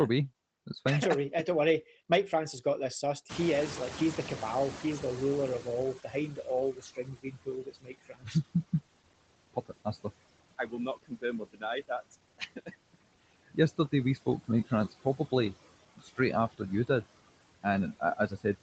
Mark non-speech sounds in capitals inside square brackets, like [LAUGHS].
are we. That's fine. Sorry, don't worry. Mike France has got this sussed. He is like he's the cabal. He's the ruler of all. Behind all the strings being pulled, it's Mike France. [LAUGHS] puppet master. I will not confirm or deny that. [LAUGHS] Yesterday we spoke to Mike France, probably straight after you did, and uh, as I said to